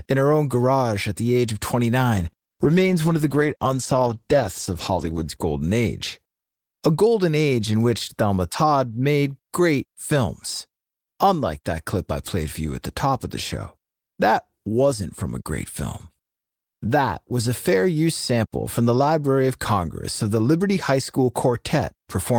in her own garage at the age of 29 remains one of the great unsolved deaths of Hollywood's golden age. A golden age in which Thelma Todd made great films. Unlike that clip I played for you at the top of the show, that wasn't from a great film. That was a fair use sample from the Library of Congress of the Liberty High School Quartet performing